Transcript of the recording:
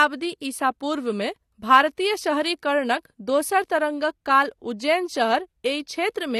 शताब्दी ईसा पूर्वमे भारतीय शहरीकरणक दोसर तरङ्गक काल उज्जैन शहर एहि क्षेत्रमे